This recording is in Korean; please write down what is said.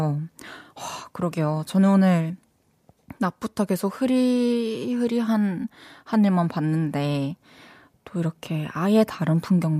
와, 그러게요. 저는 오늘 낮부터 계속 흐리흐리한 하늘만 봤는데 또 이렇게 아예 다른 풍경도